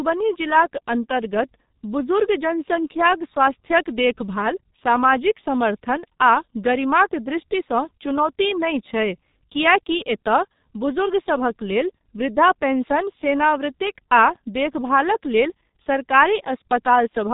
मधुबनी जिलाक अन्तर्गत बुजुर्ग जनसंख्याक स्वास्थ्यक देखभाल सामाजिक समर्थन आ गरिमाक दृष्टि सँ चुनौती नहि छै किएकी एतय बुज़ुर्गसभक लेल वृद्धा पेंशन सेनावृतिक आ देखभालक लेल सरकारी अस्पताल सभक